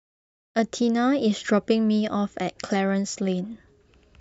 Athena is dropping me off at Clarence Lane